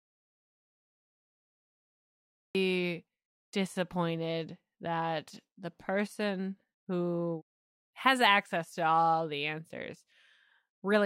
things really disappointed that the person who has access to all the answers really